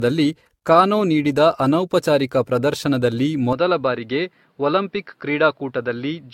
ಕಾನೋ ನೀಡಿದ ಅನೌಪಚಾರಿಕ ಪ್ರದರ್ಶನದಲ್ಲಿ ಮೊದಲ ಬಾರಿಗೆ ಒಲಂಪಿಕ್ ಕ್ರೀಡಾಕೂಟದಲ್ಲಿ